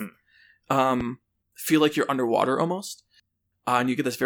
mm-hmm. um, feel like you're underwater almost. Uh, and you get this